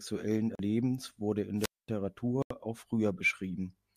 sexuellen Erlebens wurde in Literatur auch früher beschrieben.